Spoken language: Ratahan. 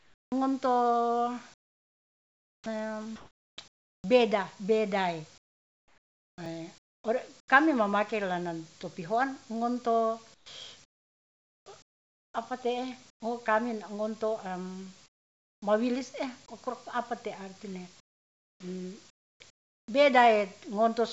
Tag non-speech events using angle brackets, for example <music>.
ngonto <hesitation> beda bedae, ore kami mamake lanan to pihoan ngonto <hesitation> mawilis <hesitation> apa te arti nem bedae ngonto